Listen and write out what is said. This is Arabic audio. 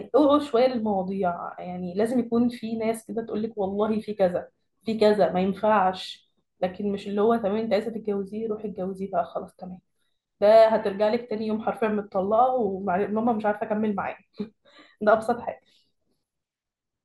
اوعوا شوية للمواضيع يعني لازم يكون في ناس كده تقولك والله في كذا في كذا ما ينفعش لكن مش اللي هو تمام انت عايزة تتجوزيه روحي اتجوزيه بقى خلاص تمام ده هترجع لك تاني يوم حرفيا متطلقه وماما مش عارفه اكمل معاه ده ابسط حاجه